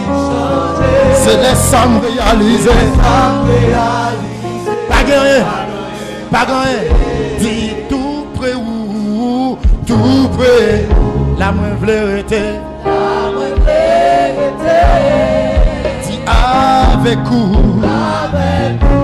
C'est laissant me réaliser Pas gagné. Pas gagné. Dis tout près ou tout près. La main était avec vous.